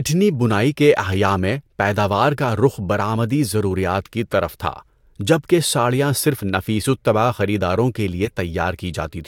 پیٹھنی بُنائی کے احیاء میں، پیداوار کا رخ برآمدی ضروریات کی طرف تھا، جبکہ ساڑیاں صرف نفیس الطبع خریداروں کے لیے تیار کی جاتی